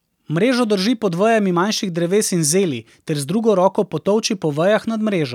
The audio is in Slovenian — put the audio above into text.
Mrežo drži pod vejami manjših dreves in zeli ter z drugo roko potolči po vejah nad mrežo.